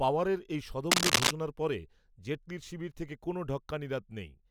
পওয়ারের এই সদম্ভ ঘোষণার পরে, জেটলির শিবির থেকে কোনও ঢক্কানিনাদ নেই